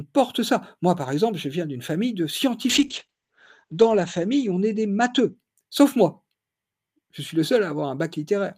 porte ça. Moi, par exemple, je viens d'une famille de scientifiques. Dans la famille, on est des matheux, sauf moi. Je suis le seul à avoir un bac littéraire